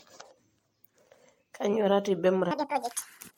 Kanyioo ratiba e mradi e project?